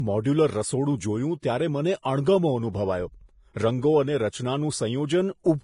Modular રસોડું જોયું ત્યારે મને અણગમો અનુભવાયો. રંગો અને રચનાનું સંયોજન